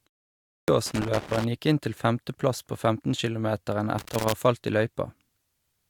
Byåsen-løperen gikk inn til femteplass på 15-kilometeren etter å ha falt i løypa.